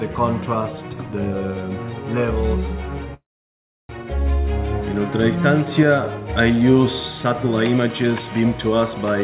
the contrast, the levels. In Ultradistancia, I use satellite images beamed to us by